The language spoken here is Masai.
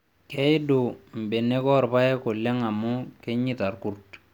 Keidu mbenek oorpayek oleng amu kenyeita irkurt